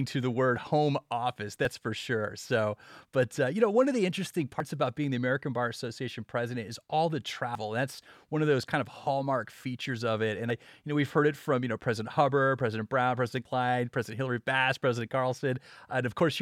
to the word home office. That's for sure. So, but uh, you know, one of the interesting parts about being the American Bar Association president is all the travel. That's one of those kind of hallmark features of it. And you know, we've heard it from you know President Hubbard, President Brown, President Klein, President Hilarie Bass, President Carlson, and of course